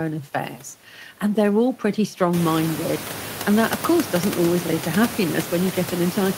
own affairs. And they're all pretty strong minded. And that, of course, doesn't always lead to happiness when you get an entire